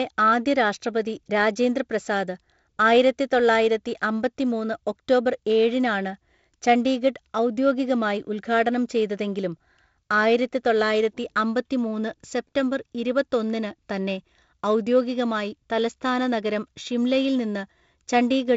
ആദ്യ രാഷ്ട്രപതി രാജേന്ദ്ര പ്രസാദ് ആയിരത്തിതൊള്ളായിരത്തിഅമ്പത്തിമൂന്ന് ഒക്ടോബർ ഏഴിനാണ് ചണ്ഡീഗഡ് ഔദ്യോഗികമായി ഉദ്ഘാടനം ചെയ്തതെങ്കിലും ആയിരത്തിതൊള്ളായിരത്തിഅമ്പത്തിമൂന്ന് സെപ്റ്റംബർ ഇരുപത്തൊന്നിനു തന്നെ ഔദ്യോഗികമായി തലസ്ഥാന നഗരം ഷിംലയിൽ നിന്ന് ചണ്ഡീഗഢിലേക്ക്